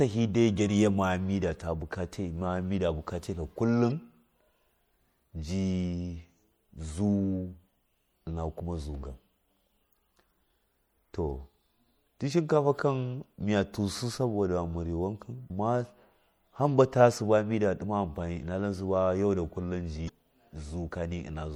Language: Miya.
tahi gyaryama midata bukace ma midate bukace tla kallum ji zuu makama zugam to tii snikafa kam miya tusɨ sabada mari wankɨn amma ham ba suba mida ɗima anfani suba yauda kullum zuu kani ina